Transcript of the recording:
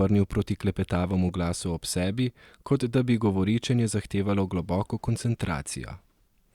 obrnil proti klepetavemu glasu ob sebi, kot da bi govoričenje zahtevalo globoko koncentracijo.